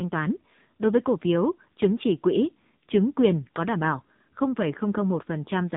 thanh toán, đối với cổ phiếu, chứng chỉ quỹ, chứng quyền có đảm bảo, 0,001% giá